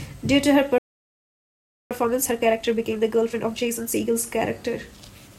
Due to her performance, her character became the girlfriend of Jason Segel's character.